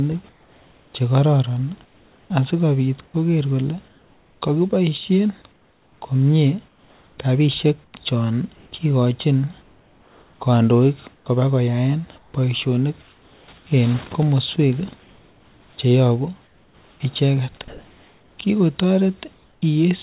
chekororon ii asikobit koker kole kokiboishen komie rabishek chon kikochin kondoik kobakoyaen boisionik en komoswek cheyobu icheket kikotoret EACC